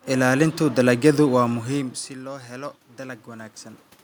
Ilaalinta dalagyadu waa muhiim si loo helo dalag wanaagsan.